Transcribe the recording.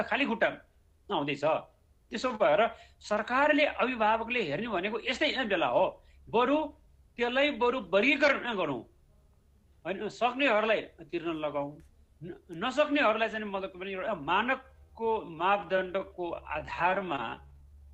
खाली खुट्टा आउँदैछ त्यसो भएर सरकारले अभिभावकले हेर्ने भनेको यस्तै बेला हो बरु त्यसलाई बरु वर्गीकरण गरौँ होइन सक्नेहरूलाई तिर्न लगाउँ नसक्नेहरूलाई चाहिँ मतलब पनि एउटा मानकको मापदण्डको आधारमा